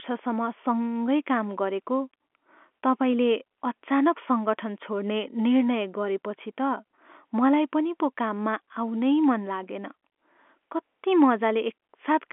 वर्षसम्म सँगै काम गरेको, तपाईँले अचानक सङ्गठन छोड्ने निर्णय गरेपछि त मलाई पनि पो काममा आउनै मन लागेन। कति मजाले एकसाथ